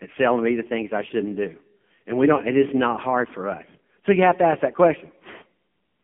at selling me the things I shouldn't do. And we don't, it is not hard for us. So you have to ask that question.